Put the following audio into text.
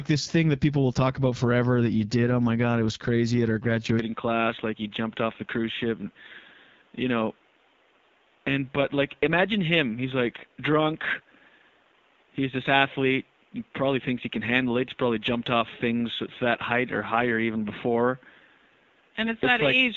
this thing that people will talk about forever that you did. Oh my God, it was crazy at our graduating class. Like you jumped off the cruise ship and, you know, and but like imagine him. He's like drunk. He's this athlete. He probably thinks he can handle it. He's probably jumped off things that height or higher even before. And it's, it's that like, age